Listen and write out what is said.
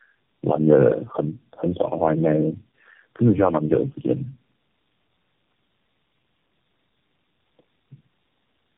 玩的很很爽的话，应该真的需要蛮久的时间的。